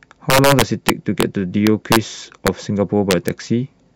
How Long Does IT Take to get to Diocese of Singapore By Taxi